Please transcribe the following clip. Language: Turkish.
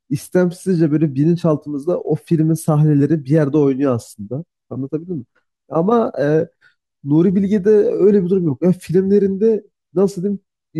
istemsizce böyle bilinçaltımızda o filmin sahneleri bir yerde oynuyor aslında. Anlatabildim mi? Ama e, Nuri Bilge'de öyle bir durum yok. Yani filmlerinde nasıl diyeyim